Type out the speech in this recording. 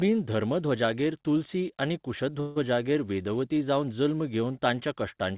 धर्मध्वजागेर तुलसी आनी कुशध्वजागेर वेदवती जावन जल्म घेवन तांच्या कश्टांचें